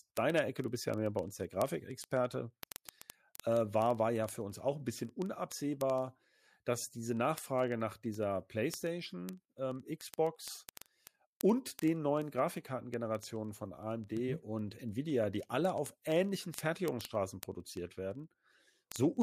deiner Ecke, du bist ja mehr bei uns der Grafikexperte, äh, war, war ja für uns auch ein bisschen unabsehbar dass diese Nachfrage nach dieser PlayStation, ähm, Xbox und den neuen Grafikkartengenerationen von AMD mhm. und Nvidia, die alle auf ähnlichen Fertigungsstraßen produziert werden, so